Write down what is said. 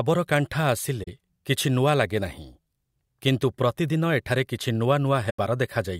ସାବରକାଣ୍ଠା ଆସିଲେ କିଛି ନୂଆ ଲାଗେ ନାହିଁ, କିନ୍ତୁ ପ୍ରତିଦିନ ଏଠାରେ କିଛି ନୂଆ ନୂଆ ହେବାର ଦେଖାଯାଇଥାଏ